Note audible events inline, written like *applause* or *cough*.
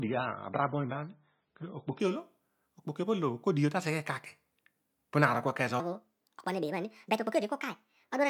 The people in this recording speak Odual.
abarobiom tami ko okpoki o odighi obho taseghe eko aki? Naarol ku kezobho okpo nebeebhani but okpoki odi ku kai *unintelligible*